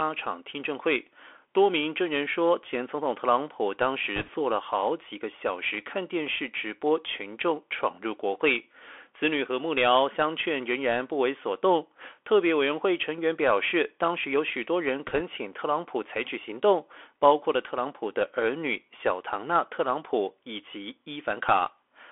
八场听证会。多名证人说，前总统特朗普当时坐了好几个小时看电视直播群众闯入国会，子女和幕僚相劝仍然不为所动。特别委员会成员表示，当时有许多人恳请特朗普采取行动，包括了特朗普的儿女小唐纳特朗普以及伊凡卡。